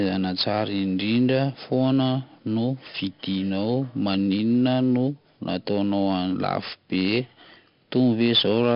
tsara indrindra foana no fidinao, maninona no nataonao any lafo be, itony ve zao raha